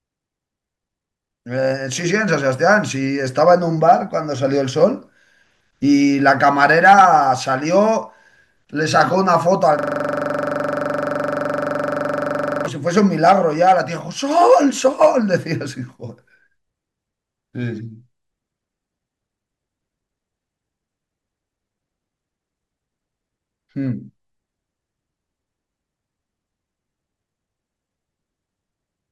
Eh, sí, sí, en San Sebastián. Sí, estaba en un bar cuando salió el sol y la camarera salió, le sacó una foto al si fuese un milagro ya. La tía dijo, sol, sol, decía así, joder. Sí, sí.